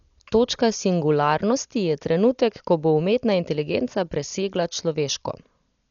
Točka singularnosti je trenutek, ko bo umetna inteligenca presegla človeško.